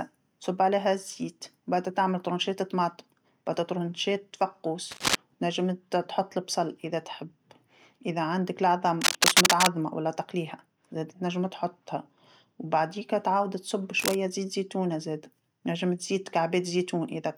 تصب عليها الزيت، بعدها تعمل طرونشات طماطم، بعدها طرونشات فقوس، تنجم ت- تحط البصل إذا تحب، إذا عندك العظم تصمت عظمه ولا تقليها، تنجم تحطها، وبعديكا تعاود تصب شويه زيت زيتونه زاده، تنجم تزيد كعبات زيتون إذا